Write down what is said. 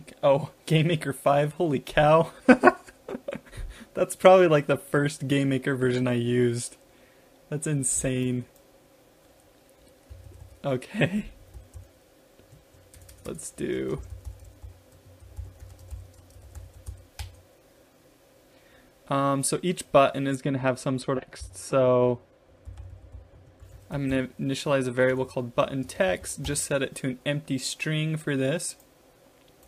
Oh, Game Maker 5. Holy cow. That's probably like the first Game Maker version I used. That's insane. Okay. Let's do Um, so each button is going to have some sort text. So I'm going to initialize a variable called button text, just set it to an empty string for this.